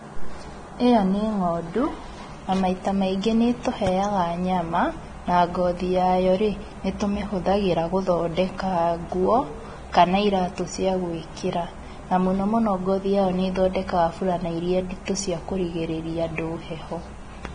Ĩyo nĩ ng'ondu, na maĩta maingĩ ni ĩtũheaga nyama, na ngothi yayorĩ, nĩtũmĩhũthagĩra gũthondeka nguo kana ĩratũ cia gwĩkĩra. Na mũnomũno ngothi yayo nĩ ĩthondekaga burana iria nditũ cia kũrigĩrĩria andũ heho.